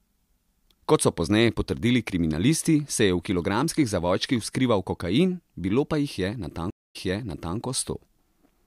Kot so pozneje potrdili kriminalisti, se je v kilogramskih zavojčkih skrival kokain, bilo pa jih je natanko sto.